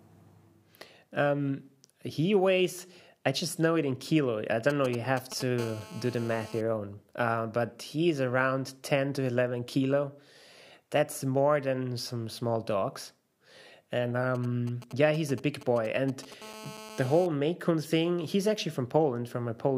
Um, he weighs. I just know it in kilo. I don't know. You have to do the math your own. Uh, but he's around ten to eleven kilo that's more than some small dogs. And um, yeah, he's a big boy. And the whole Maine Coon thing, he's actually from Poland, from a Polish